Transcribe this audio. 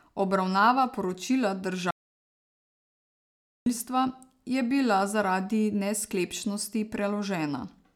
Obravnava poročila državnega pravobranilstva je bila zaradi nesklepčnosti preložena.